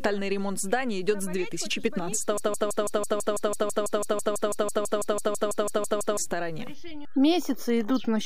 капитальный ремонт здания идет с 2015 стороне. Месяцы идут на